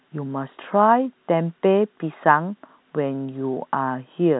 YOU must Try Temper Pisang when YOU Are here